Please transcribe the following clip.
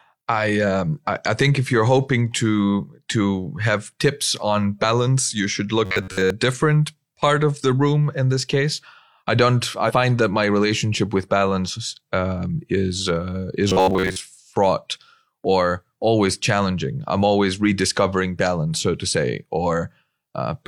I, um, I, I think if you're hoping to to have tips on balance, you should look at the different part of the room in this case. I don't. I find that my relationship with balance um, is uh, is always fraught or always challenging. I'm always rediscovering balance, so to say. Or uh,